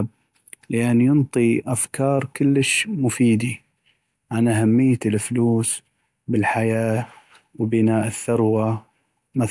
لأن ينطي افكار كلش مفيدي عن أهمية الفلوس بالحياة ، وبناء الثروة ،